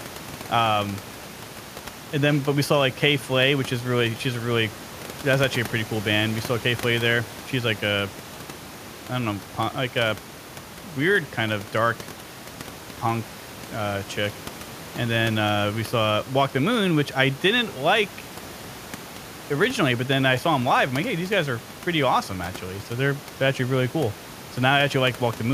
Um, and then but we saw like K.Flay, which is really she's a really that's actually a pretty cool band. We saw K.Flay there. She's like a, I don't know, punk, like a weird kind of dark punk uh, chick. And then uh, we saw Walk the Moon, which I didn't like originally, but then I saw them live. I'm like, hey, these guys are pretty awesome, actually. So they're, they're actually really cool. So now I actually like Walk the